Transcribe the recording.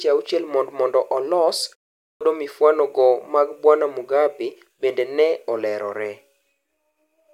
auchiel mond mondo olos godo mifwano go mag bwana Mugabe, bende ne olerore.